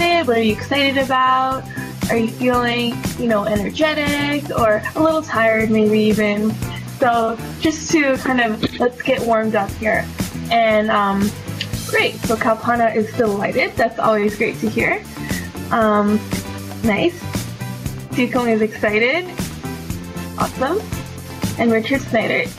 What are you excited about? Are you feeling, you know, energetic or a little tired, maybe even? So, just to kind of let's get warmed up here. And um, great. So Kalpana is delighted. That's always great to hear. Um, nice. Dukong is excited. Awesome. And Richard Snyder,